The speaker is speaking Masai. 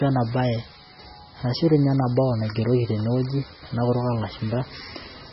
enabao naigeroko tene tenakutuk olashumba